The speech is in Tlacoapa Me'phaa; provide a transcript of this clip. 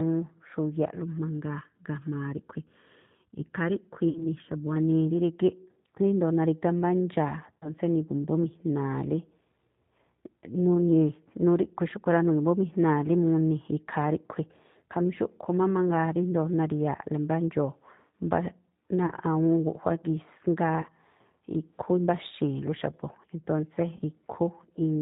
awúún xuyaꞌlú mangaa ga̱jma̱a ríꞌkhui̱, ikhaa ríꞌkhui̱ ini̱ xa̱bu̱ wani rí rígíꞌ ríndo̱o narígá mbá ndxaa̱, ntónsé nugi̱mbómi̱jna̱a̱lí nuñii̱, nu ríꞌkhui̱ xúꞌkhui̱ rá, nugi̱mbómi̱jna̱a̱lí muni̱ ikhaa ríꞌkhui̱, khamí xúꞌkhui̱ má mangaa ríjndo̱o nari̱ya̱a̱ꞌle mbá ndxoo̱, mbá náa̱ꞌ awúún guꞌjuá gisngáá. Ikhú imbáxi̱i̱nlú xa̱bu̱. Entónsé ikhú